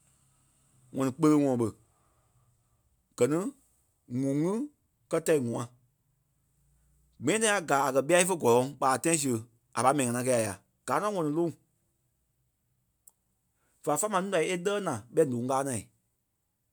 ŋɔni gbelêŋɔɔ ɓe. Gɛ ni ŋuŋ ŋí kɛtɛi ŋua. Gbɛɛ-tɛ̃ɛ a gaa a kɛ̀ ɓîa ífe gɔlɔŋ ɓa tãi siɣe a pâi mɛni ŋánaa kɛi a ya. Gáa nɔ ŋɔni loŋ. Va faa ma núu da e lɛɣɛ naa ɓɛ ǹóŋ kaa naa.